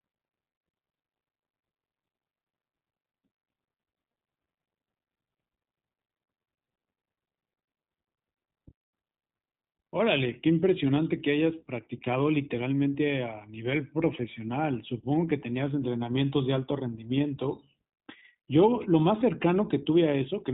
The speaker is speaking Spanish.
Órale, qué impresionante que hayas practicado literalmente a nivel profesional. Supongo que tenías entrenamientos de alto rendimiento. Yo lo más cercano que tuve a eso, que